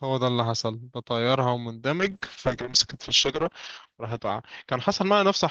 هو ده اللي حصل بطيرها ومندمج فجأة مسكت في الشجرة وراحت وقع كان حصل معايا نفس